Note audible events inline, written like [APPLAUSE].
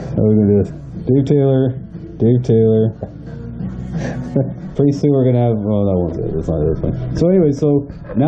Oh, look at this. Dave Taylor. Dave Taylor. [LAUGHS] pretty soon we're gonna have. Oh, that one's it. That's not That's fine. So anyway, so